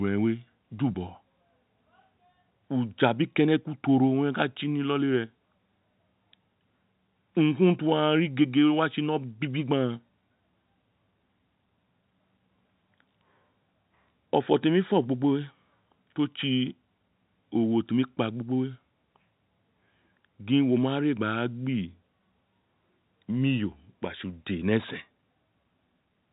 we ju bogho uja bi keneku fo ro owun re wa ka tsi ni iloli re urun ku urun ti oghaan ri gege owa temi fo gbo gbo we to tsi owe temi kpa gbogbowe gin wo ma re gba gbi imiyo gba tsi ude ni esen